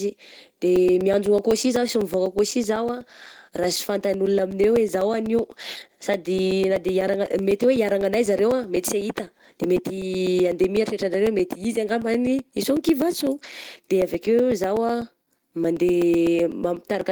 de mianjona akao sy zah sy mivaoka akao sy zaho ah raha sy fantan'ny olona aminay hoe zaho any io, sady na de iharana mety hoe iharanagna zareo ah, mety sy hahita de mety hande my ny eritreritry zareo hoe mety izy angambany izao kivà zao, de avy akeo izaho ah mandeha ma-mitarika